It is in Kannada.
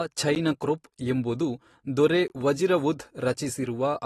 ಛೈ ನಕ್ರೊಪ್ ಎಂಬುದು ದೊರೆ ವಜಿರವುಧ್ ರಚಿಸಿರುವ